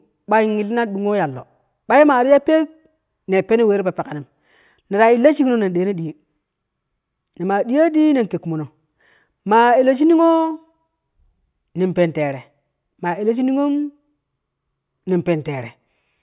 ɓai illina in dungo yallo, ɓai maa ti ya pek, ne pene wee tipo peganim neta illo shikno nen deeno dii ne maa diyo dii nen ke kumono maa ele shi niyoo, nen pen teere ma ele shi niyom nen pen teere,